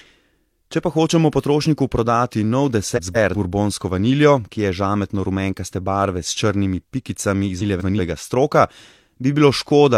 Če pa hočemo potrošniku prodati nov desert z bourbonsko vaniljo, ki je žametno rumenkaste barve s črnimi pikicami iz vaniljevega stroka, bi bilo škoda